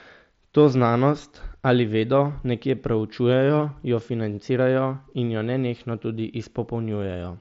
To znanost ali vedo nekje preučujejo, jo financirajo in jo nenehno tudi izpopolnjujejo.